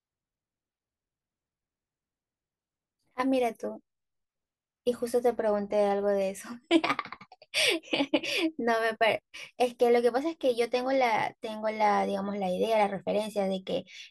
Ah, mira tú. Y justo te pregunté algo de eso. No me parece. Es que lo que pasa es que yo tengo la, tengo la, digamos, la idea, la referencia de que